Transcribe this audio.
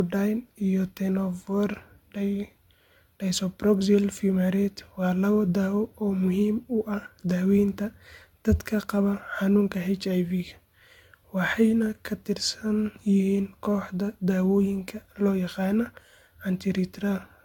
amivudine iyo tenofovir disoproxil fumarate waa laba daawo oo muhiim u ah daaweynta dadka qaba xanuunka HIV waxayna ka tirsan yihiin kooxda daawooyinka loo yaqaan